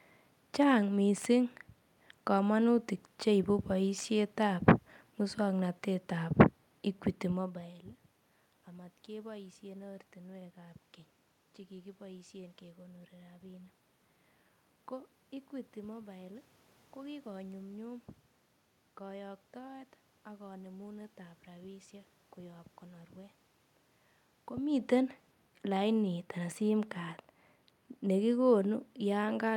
Chang mising komonutik che ibu boisietab muswaknatettab Equity Mobile amat keboisien ortinwek ab keny che kigiboisien kekonori rabinik. Ko Equity MObile ko kigonyumnyum koyoktoet ak konemunet ab rabishek koyob konorwet. Komiten lainit anan sim card nekikonu yon